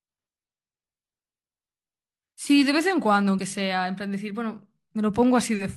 Sí, de vez en cuando, aunque sea, en plan decir, bueno, me lo pongo así de